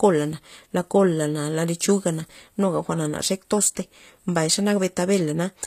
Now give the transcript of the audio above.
kola, la kola la lechuga na nuga jwa'na na xek toztey mbay xe nak betabela